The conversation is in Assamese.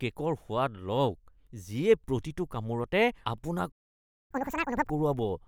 কে'কৰ সোৱাদ লওক যিয়ে প্ৰতিটো কামোৰতে আপোনাক অনুশোচনাৰ অনুভৱ কৰোৱাব,